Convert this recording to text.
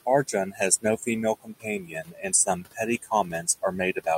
Arjun has no female companion and some petty comments are made about